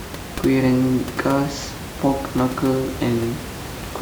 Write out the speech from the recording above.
Kueh Rengas Pork Knuckle and